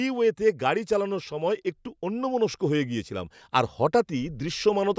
ফ্রিওয়েতে গাড়ি চালানোর সময় একটু অন্যমনস্ক হয়ে গেছিলাম আর হঠাৎই দৃশ্যমানতা